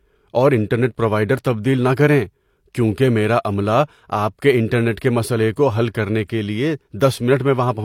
اور internet provider تبدیل نہ کریں کیونکہ میرا عملہ آپ کے انٹرنیٹ کے مسئلے کو حل کرنے کے لیے دس منٹ میں وہاں پہنچ